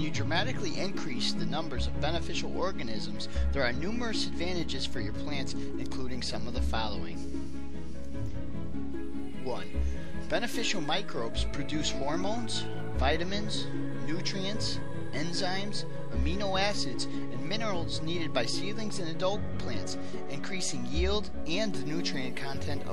you dramatically increase the numbers of beneficial organisms, there are numerous advantages for your plants, including some of the following. 1. Beneficial microbes produce hormones, vitamins, nutrients, enzymes, amino acids, and minerals needed by seedlings and adult plants, increasing yield and the nutrient content